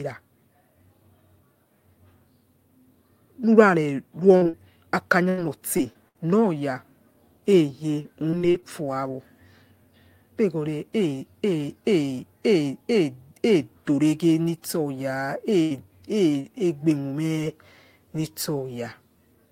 nura rero akanyanoteonya eyeh unefuwo ikpegoro eh eh eh eh do oreghei nitsoya edegbemume nitoya